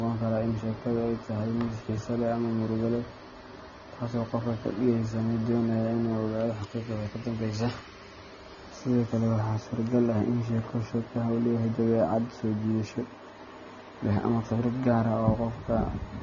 Sidoo kale, waxaa suuragal ah in sheeko sheegaha uu leeyahay dabeecad soo jiidasho leh ama khibrad gaar ah oo qofka